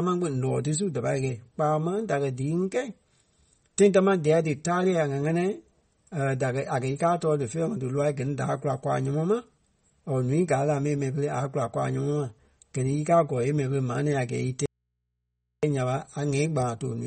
máŋ kpîŋ ǹɔɔ ti su da pai gɛi. Kpaa máŋ da kɛ̀ díi ŋí kɛi tãi tamaa dia dí tárei a ŋánaa da kɛ̀ a kɛ́ í kaa tóo dí feerɛ ŋɔɔ díloai gɛ ni daa kula kwaa nyɔmɔɔ ma or núu kaa la mii yée mɛi pere a kula kwaa nyɔmɔɔ ma. Gɛ ni í kàa kɔɔ yée mɛi pere maa nɛ̃ɛ a gɛɛ í tɛɛ kɛi nya ɓa a ŋ̀ɛ́i-gɓaa tóo ǹúu